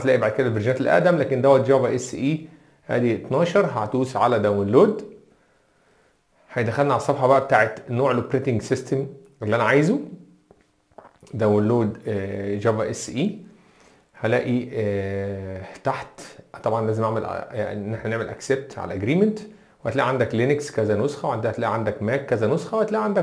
هتلاقي بعد كده الفيرجنات الاقدم لكن دوت جافا اس اي ادي 12 هتدوس على داونلود هيدخلنا على الصفحه بقى بتاعت نوع الاوبريتنج سيستم اللي انا عايزه داونلود آه، جافا اس اي هلاقي آه، تحت طبعا لازم اعمل آه، يعني ان احنا نعمل اكسبت على اجريمنت وهتلاقي عندك لينكس كذا نسخه وهتلاقي عندك ماك كذا نسخه وهتلاقي عندك